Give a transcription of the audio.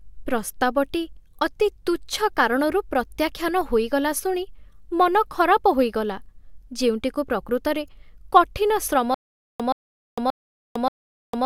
ପ୍ରସ୍ତାବଟି ଅତି ତୁଚ୍ଛ କାରଣରୁ ପ୍ରତ୍ୟାଖ୍ୟାନ ହୋଇଗଲା ଶୁଣି ମନ ଖରାପ ହୋଇଗଲା, ଯେଉଁଟିକୁ ପ୍ରକୃତରେ କଠିନ ଶ୍ରମ